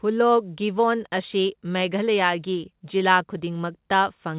hoolock ꯒꯤꯕꯣꯟ ꯑꯁꯤ ꯃꯦꯘꯥꯂꯌꯥꯒꯤ ꯖꯤꯂꯥ ꯈꯨꯗꯤꯡꯃꯛꯇ